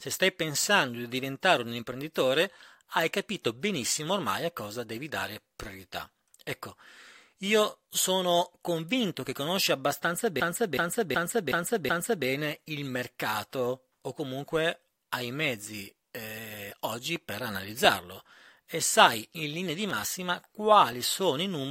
se stai pensando di diventare un imprenditore, hai capito benissimo ormai a cosa devi dare priorità. Ecco, io sono convinto che conosci abbastanza bene il mercato o comunque hai i mezzi eh, oggi per analizzarlo e sai in linea di massima quali sono i numeri che